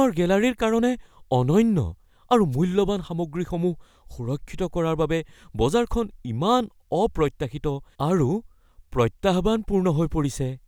আমাৰ গেলাৰীৰ কাৰণে অনন্য আৰু মূল্যৱান সামগ্ৰীসমূহ সুৰক্ষিত কৰাৰ বাবে বজাৰখন ইমান অপ্ৰত্যাশিত আৰু প্ৰত্যাহ্বানপূৰ্ণ হৈ পৰিছে।